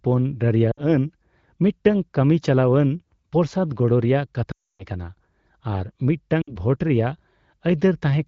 ᱯᱳᱱ ᱨᱟᱹᱨᱤᱭᱟᱹᱟᱱ ᱢᱤᱫᱴᱟᱝ ᱠᱟᱹᱢᱤ ᱪᱟᱞᱟᱣ ᱟᱱ ᱯᱚᱥᱚᱨᱫᱽ ᱜᱚᱲᱚ ᱨᱮᱭᱟᱜ ᱠᱟᱛᱷᱟ ᱠᱟᱱᱟ ᱟᱨ ᱢᱤᱫ ᱴᱟᱝ ᱵᱷᱳᱴ ᱨᱮᱭᱟᱜ ᱟᱹᱭᱫᱟᱹᱨ ᱛᱟᱦᱮᱸ